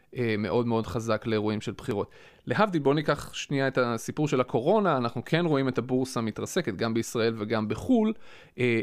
אה, מאוד מאוד חזק לאירועים של בחירות. להבדיל, בואו ניקח שנייה את הסיפור של הקורונה, אנחנו כן רואים את הבורסה מתרסקת גם בישראל וגם בחו"ל, אה,